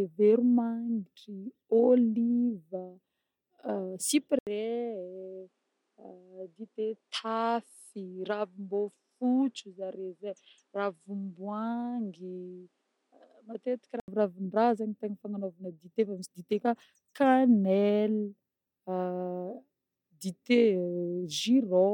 veromagnitry, oliva, cyprés, dite taf, ravombôfotsy ozy zare zegny, ravomboangy, matetiky ravirandraha zegny tegna fagnanôvana dite fa misy dite koà canel, dite girofla,